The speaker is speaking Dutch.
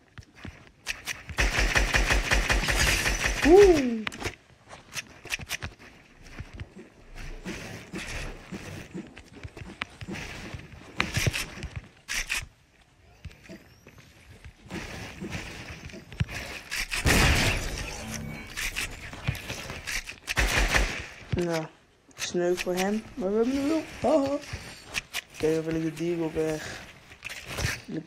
Neuk voor hem. Maar we hebben hem wel. Haha. Oh. Kijk, dan wil ik de dier weg. Wil